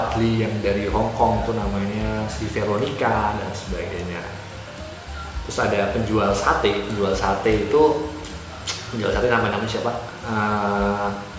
Fadli yang dari Hong Kong tuh namanya si Veronica dan sebagainya terus ada penjual sate penjual sate itu penjual sate nama namanya siapa uh,